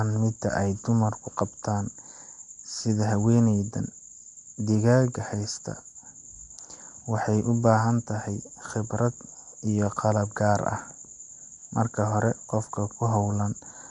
midda ay dumarku qabtaan sida haweeneydan digaagga haysta, waxay u baahan tahay khibrad iyo qalab gaar ah. Marka hore, qofka ku hawlan